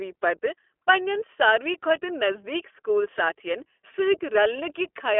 پتہٕ پننین ساروٕے کھوتہٕ نزدیک سکول سٲتھین سۭتۍ رلنہٕ کہ